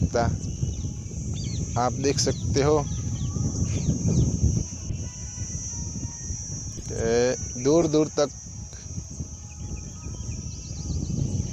सकता आप देख सकते हो दूर दूर तक